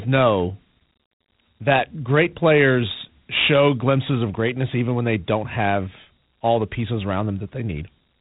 know that great players show glimpses of greatness even when they don't have all the pieces around them that they need.